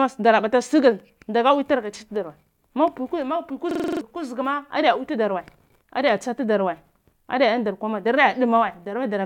dara bta skl dark a bwiu tdar ka tsitdar wa mag pni kuzugu kuzugu ma adiya kwui tdar wa adiya tsatdar wai adiya eya zdr komi wae dar adiya dinawae